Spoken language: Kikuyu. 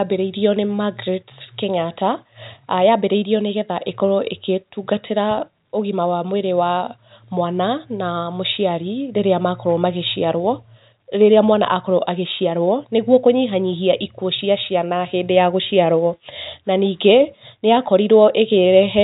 yambĩrĩirio nĩ Margeret Kenyatta, aah yambĩrĩirio nĩgetha ĩkorũo ĩgĩtungatĩra ũgima wa mwĩrĩ wa mwana na mũciari, rĩrĩa makorwo magĩciarwo, rĩrĩa mwana akorwo agĩciarwo, nĩguo kũnyihanyihia ikuũ cia ciana hĩndĩ ya gũciarwo, na ningĩ, nĩyakorirwo ĩkĩrehe